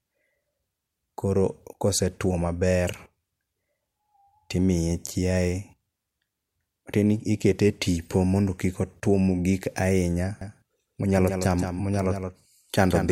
koro kosetwo maber timiye chiaye ikete tipo mondo kik otwo mogik ahinya manyalo chando manyalo tamo